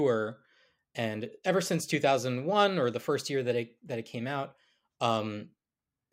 newer. And ever since two thousand one or the first year that it that it came out, um,